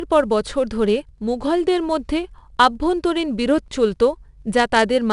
পর বছর ধরে, মুঘলদের মধ্যে অভ্যন্তরীণ বিরোধ চলত যা তাদের